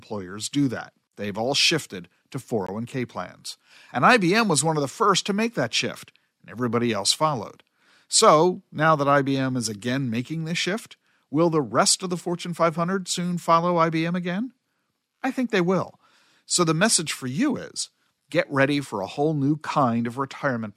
employers do that. They've all shifted to 401k plans. And IBM was one of the first to make that shift, and everybody else followed. So, now that IBM is again making this shift, will the rest of the Fortune 500 soon follow IBM again? I think they will. So, the message for you is Get ready for a whole new kind of retirement